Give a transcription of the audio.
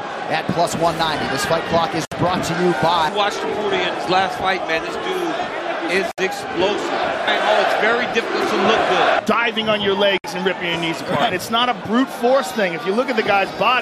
at plus 190. This fight clock is brought to you by... Watched Topuria in his last fight, man. This dude is explosive. And oh, it's very difficult to look good. Diving on your legs and ripping your knees apart. It's not a brute force thing. If you look at the guy's body,